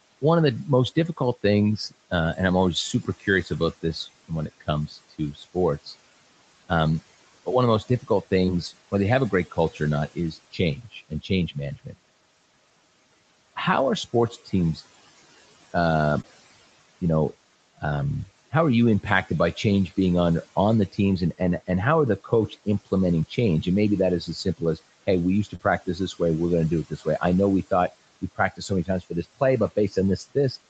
one of the most difficult things, uh, and I'm always super curious about this when it comes to sports. Um, but one of the most difficult things, whether you have a great culture or not, is change and change management. How are sports teams, uh, you know, um, how are you impacted by change being on on the teams and and and how are the coach implementing change and maybe that is as simple as hey we used to practice this way we're going to do it this way i know we thought we practiced so many times for this play but based on this this